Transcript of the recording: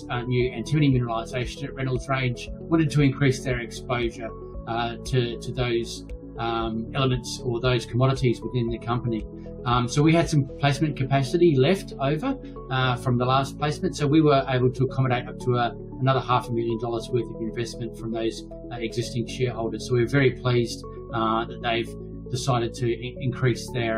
uh, new antimony mineralisation at Reynolds Range, wanted to increase their exposure uh, to, to those um, elements or those commodities within the company. Um, so we had some placement capacity left over uh, from the last placement, so we were able to accommodate up to a, another half a million dollars worth of investment from those uh, existing shareholders. So we're very pleased uh, that they've decided to I- increase their